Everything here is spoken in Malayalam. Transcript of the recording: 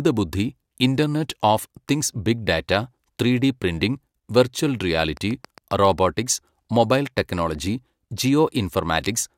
നിർമ്മിതബുദ്ധി, internet of things big data, three D printing , virtual reality, robotics, mobile technology, geo informatics,